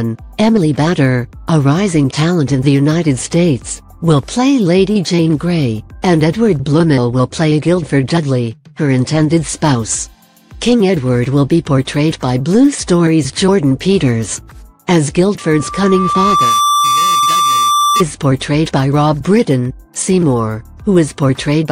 Emily Bader, a rising talent in the United States, will play Lady Jane Grey, and Edward Bluemel will play Guildford Dudley, her intended spouse. King Edward will be portrayed by Blue Stories' Jordan Peters. As Guildford's cunning father, Lord Dudley, is portrayed by Rob Brydon, Seymour, who is portrayed